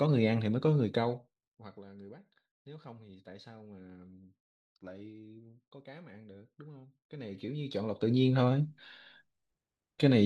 có người An thì mới có người câu hoặc là người bắt nếu không thì tại sao mà lại có cá mà ăn được đúng không cái này kiểu như chọn lọc tự nhiên thôi cái này